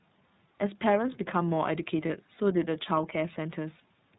as parents became more educated so did the childcare centres